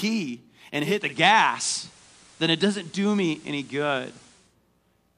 key and hit the gas, then it doesn't do me any good.